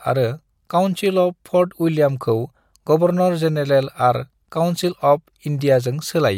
आरो council of Fort उइलियामखौ governor general आर काउन्सिल अफ इन्डियाजों सोलाइयो।